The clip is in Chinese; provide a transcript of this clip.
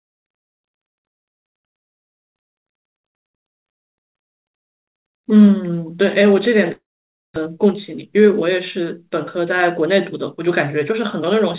嗯，对，哎，我这点能共情你，因为我也是本科在国内读的，我就感觉就是很多那种